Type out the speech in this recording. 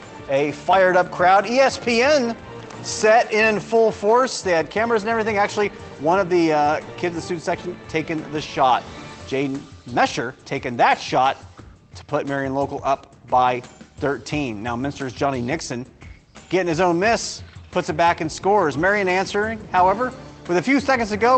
a fired up crowd. ESPN set in full force. They had cameras and everything. Actually, one of the uh, kids in the student section taking the shot. Jaden Mesher taking that shot to put Marion Local up by 13. Now Minster's Johnny Nixon getting his own miss, puts it back and scores. Marion answering, however, with a few seconds to go,